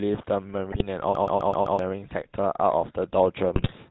lift the marine and offshore engineering sector out of the doldrums